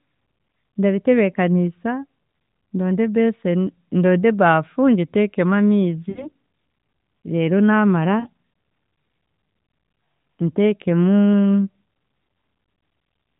ndabitebeekanisa, ndonde a basin, ndonde ebaafu ngiteekemu amiizi, reero naamara nteekemu